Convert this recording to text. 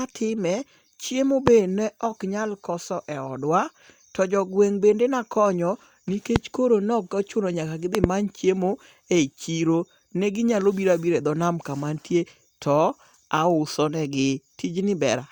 atime chiemo be ne ok nyal koso e odwa, To jogweng' bende nakonyo nikech koro nokochuno nyaka gidhi many chiemo eyi chiro. Ne ginyalo biro abira e dho nam kama antie to aouso ne gi. Tijni ber